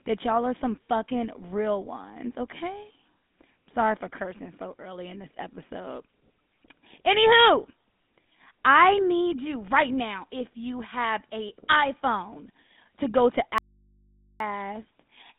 that y'all are some fucking real ones, okay? Sorry for cursing so early in this episode. Anywho, I need you right now if you have a iPhone to go to Podcast